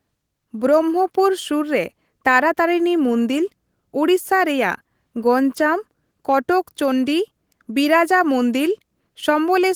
ᱵᱨᱚᱢᱵᱷᱚᱯᱩᱨ ᱥᱩᱨ ᱨᱮ ᱛᱟᱨᱟᱛᱟᱨᱤᱱᱤ ᱢᱩᱱᱫᱤᱞ, ᱳᱲᱤᱥᱥᱟ ᱨᱮᱭᱟᱜ ᱜᱚᱧᱡᱟᱢ, ᱠᱚᱴᱚᱠ ᱪᱚᱱᱰᱤ, ᱵᱤᱨᱟᱡᱟ ᱢᱩᱱᱫᱤᱞ, ᱥᱚᱢᱞᱮᱥᱥᱚᱨᱤ